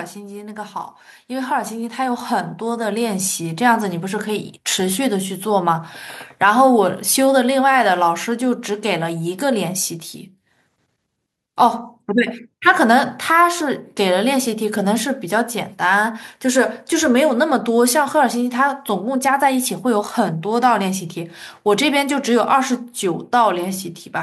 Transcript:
辛基那个好，因为赫尔辛基它有很多的练习，这样子你不是可以持续的去做吗？然后我修的另外的老师就只给了一个练习题，哦，不对，他可能他是给了练习题，可能是比较简单，就是就是没有那么多。像赫尔辛基，它总共加在一起会有很多道练习题，我这边就只有二十九道练习题吧，